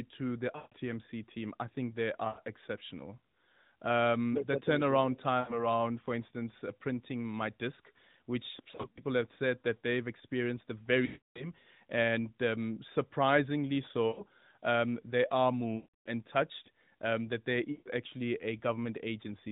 to the RTMC team. I think they are exceptional. Um, the turnaround time around, for instance, uh, printing my disc, which some people have said that they've experienced the very and um, surprisingly so, um, they are moved and touched um, that there actually a government agency